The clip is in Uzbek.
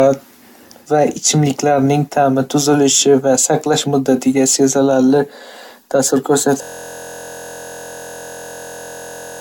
va ichimliklarning ta'mi, tuzilishi va saqlash muddatiga sezilarli ta'sir ko'rsatadi.